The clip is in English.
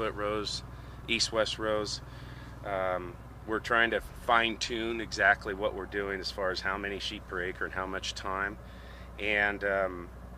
foot rows, east-west rows. Um, we're trying to fine tune exactly what we're doing as far as how many sheep per acre and how much time. And um,